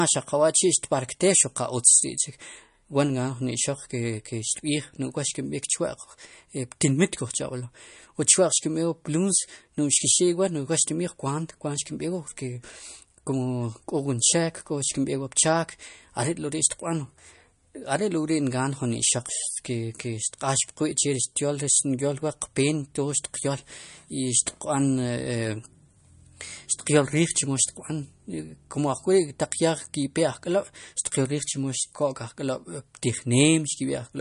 xaq awa'chi' xtparkteel xuq qa utz chri'chi' wa ngaan jun ixoq ke xtb'iij wa ixkinb'eek ptinmit kuj chab'elo' o chwa'q xkinb'eek wa pluuns no'j xkix eek iwaa waa xtinb'iij waa kwaant kwaant xkinb'eek waa porque kum k'o wan cheek xkimb'eek wa pchaak are' t'lori' xtiqb'an, are'wari' ngaan jun ixoq ke, ke xtq'aax puq wi' xtyool, xtinyoolwaa qpeen tood xtiq yool i xtiqb'an i xtiq yool riij chemo xtiq b'an kum ojk'orii ataq ya xki' pee ajk'lob' xtiq yool riij chemo xko'k ajk'lob' ptij neem, chemo xki'b'eek